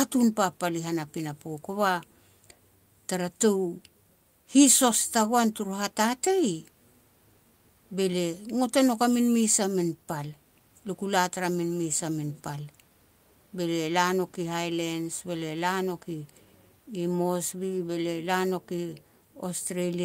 katun papal ni han a pinapo, kova tara tou hisos tagoan turu hatatei, be lia ngot e nouk a min mes a min pal. Luku la tara min mes a min pal, be lia la nouk i Highlands, be lia la nouk i-i Moresby, be lia la nouk i Austrailia.